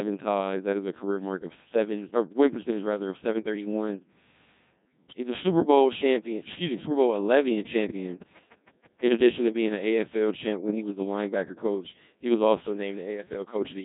ties. That is a career mark of seven, or win percentage rather, of 731. He's a Super Bowl champion, excuse me, Super Bowl 11 champion. In addition to being an AFL champ when he was the linebacker coach, he was also named the AFL Coach of the